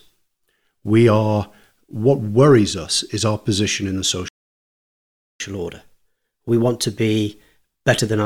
We are, what worries us is our position in the social order. We want to be better than our